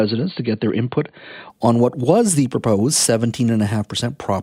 residents to get their input on what was the proposed 17.5% property